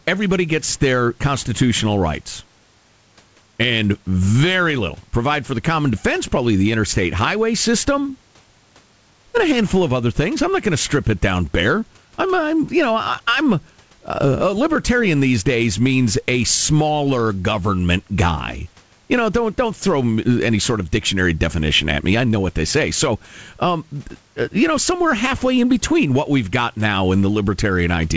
everybody gets their constitutional rights. And very little. Provide for the common defense, probably the interstate highway system, and a handful of other things. I'm not going to strip it down bare. I'm, I'm you know, I, I'm uh, a libertarian these days means a smaller government guy. You know, don't don't throw any sort of dictionary definition at me. I know what they say. So, um, uh, you know, somewhere halfway in between what we've got now in the libertarian ideal,